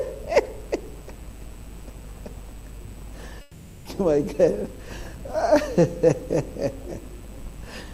you, my girl.